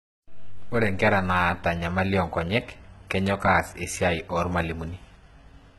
Ore inkera naata enyamali oonkonyek kenyok aas esia ormalimuni.